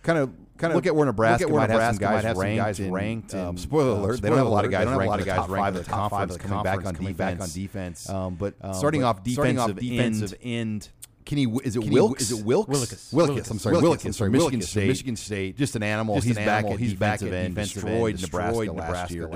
kind of look at where Nebraska might have some guys ranked. And uh, um, spoiler alert, they don't have a lot of guys ranked in the top five of the conference coming back on defense. Um, but starting off defensive end, Kenny, is it Wilkes? Willekes. Willekes, I'm sorry, Willekes from Michigan State just an animal. He's back at defensive end, destroyed Nebraska